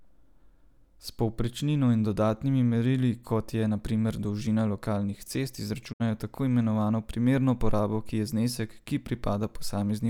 S povprečnino in dodatnimi merili, kot je, na primer, dolžina lokalnih cest, izračunajo tako imenovano primerno porabo, ki je znesek, ki pripada posamezni